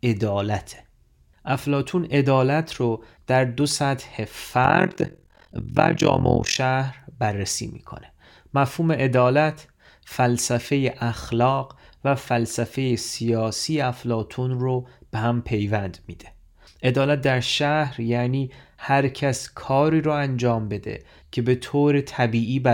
عدالته افلاتون عدالت رو در دو سطح فرد و جامعه و شهر بررسی میکنه مفهوم عدالت فلسفه اخلاق و فلسفه سیاسی افلاتون رو به هم پیوند میده عدالت در شهر یعنی هر کس کاری رو انجام بده که به طور طبیعی